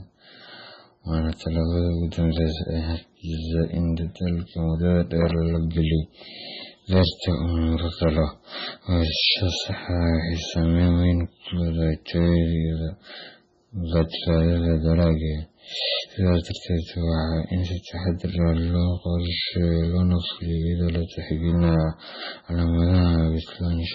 waana tallaabada ugu dambeysa ee xaqiijisa in dadaalka muddada dheer la geliyey beerta uu miro dhalay. Goosashada saxda ah waxay saameyn weyn ku leedahay tayada iyo badhaadhaha dalagga, sidaas darteed waa in si taxaddar leh loo qorsheeyaa loona fuliyaa iyadoo la tixgelinayo calaamadaha bislaanshaha,